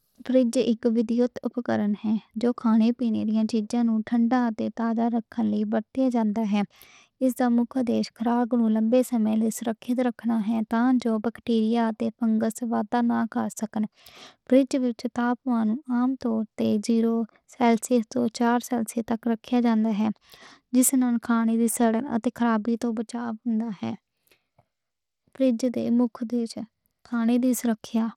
فریج اک وڈا اُپکرن ہے جو کھانے پینے لئی چیزاں نوں ٹھنڈا اتے تازہ رکھن لئی بنایا جاندا ہے۔ اس دا مکھدیش ایہ ہے کہ گھراں وچ کھانا لمے سمے لئی سرکشت رہے تاں جو بیکٹیریا اتے فنگس دی وادھ نہ ہو سکے۔ فریج وچ تاپمان عام طور تے زیرو سیلسیئس توں چار سیلسیئس تک رکھیا جاندا ہے جس نال کھانے دی سڑن اتے خراب ہون توں بچاؤ ہوندا ہے۔ فریج دا مکھدیش کھانے دی سرکشت رکھیا ہے،